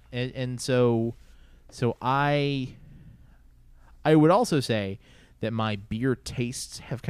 and, and so, so I, I would also say that my beer tastes have kind